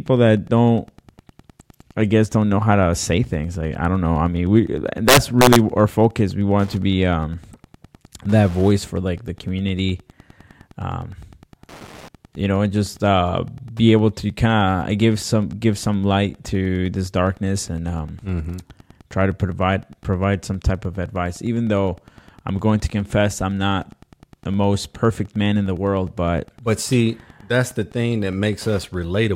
that don't, I guess, don't know how to say things. Like I don't know. I mean, we that's really our focus. We want to be um, that voice for like the community. Um, you know, and just uh, be able to kind of uh, give some give some light to this darkness and um, mm-hmm. try to provide provide some type of advice. Even though I'm going to confess, I'm not the most perfect man in the world, but but see, that's the thing that makes us relatable.